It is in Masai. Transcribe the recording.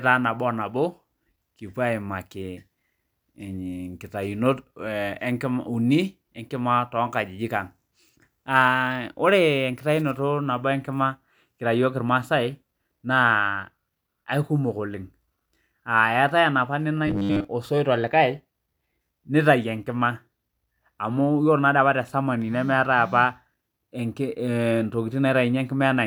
taa nabo o nabo, kipuo aimaki nkitayunot uni enkima tonkajijik ang. Ah ore enkitayunoto nabo enkima kira yiok irmaasai, naa aikumok oleng. Eetae enapa ninang'ie osoit olikae, nitayu enkima. Amu ore nataapa tesamani nemeetae apa intokiting naitayuni enkima enaa